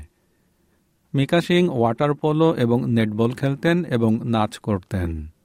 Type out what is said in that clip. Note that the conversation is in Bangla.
মিকা সিং ওয়াটার পোলো এবং নেটবল খেলতেন এবং নাচ করতেন